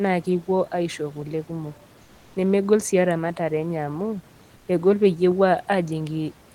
naa kiwuo aisho kule kumok. Nemegol sii eramatare enye amu, egol pee ewuo ajing'